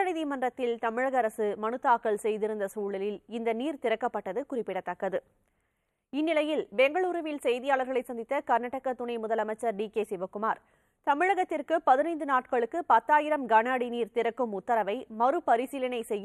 உச்சநீதிமன்றத்தில் தமிழக அரசு மனு தாக்கல் செய்திருந்த சூழலில் இந்த நீர் திறக்கப்பட்டது குறிப்பிடத்தக்கது இந்நிலையில் பெங்களூருவில் செய்தியாளர்களை சந்தித்த கர்நாடக துணை முதலமைச்சர் டி கே சிவகுமார் தமிழகத்திற்கு பதினைந்து நாட்களுக்கு பத்தாயிரம் கன அடி நீர் திறக்கும் உத்தரவை மறுபரிசீலனை